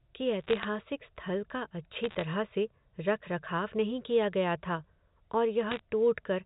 कि ऐतिहासिक स्थल का अच्छी तरह से रखरखाव नहीं किया गया था और यह टूट कर